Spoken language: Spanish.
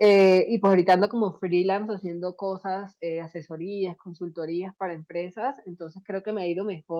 eh, y pues ahorita ando como freelance haciendo cosas, eh, asesorías, consultorías para empresas, entonces creo que me ha ido mejor